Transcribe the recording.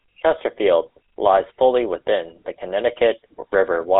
Chesterfield lies fully within the Connecticut River